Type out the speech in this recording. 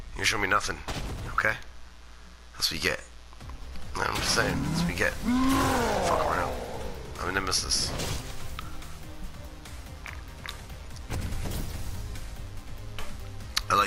You show me nothing. Okay? That's what you get. I'm just saying. That's what you get. Fuck around. I'm gonna miss this. I like